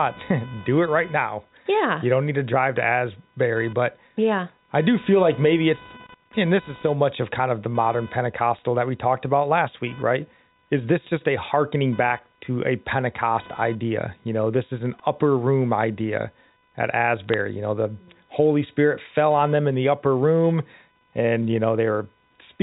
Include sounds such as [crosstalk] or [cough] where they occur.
God. [laughs] do it right now. Yeah. You don't need to drive to Asbury, but Yeah. I do feel like maybe it's and this is so much of kind of the modern Pentecostal that we talked about last week, right? Is this just a harkening back to a Pentecost idea? You know, this is an upper room idea at Asbury. You know, the Holy Spirit fell on them in the upper room and, you know, they were speaking